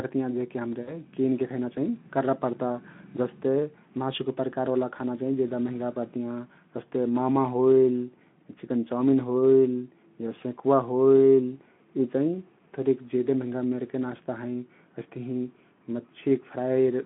रहतियाँ जेहके हमरे किनके खैना चाहिं कर्रा पर्ता । जस्ते मासुके परिकार ओला खाना चाहिं जेदा महँगा परतियाँ । अस्ते म:म होइल, चिकन चाउमिन होइल या सेकुवा होइल यी चाहिं थोरिक जेदे महँगा मेरके नास्ता हँइ । अइस्तहिं मछ्छीक फ्राई